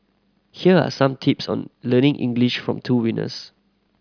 here are some tips on learning English from two winners